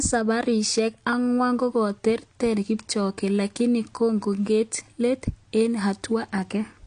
sabarisyek ang'wan ko kiterteris Kipchoge lakini kokonge't let eng hatua aeng